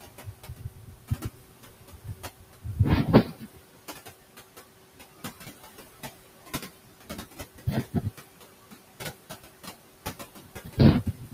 irbulabul